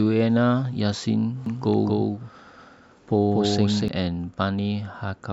Juliana Yasin Goh Poh Seng and Bani Haykal